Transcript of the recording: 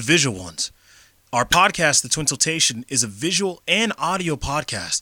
visual ones. Our podcast, The Twinsultation, is a visual and audio podcast,